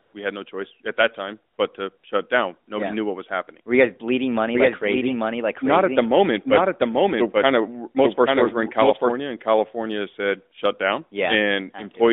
we had no choice at that time but to shut down. Nobody yeah. knew what was happening. Were you guys bleeding money like crazy? Not at the moment, but the kind of most of our stores were in California, and California said shut down. Yeah, and employees